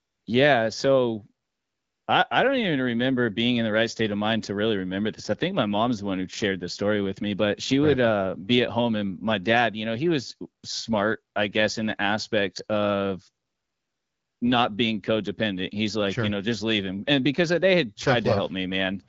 Yeah. So I, I don't even remember being in the right state of mind to really remember this. I think my mom's the one who shared the story with me, but she would right. uh, be at home and my dad, you know, he was smart, I guess, in the aspect of not being codependent. He's like, sure. you know, just leave him. And because they had tried to help me, man,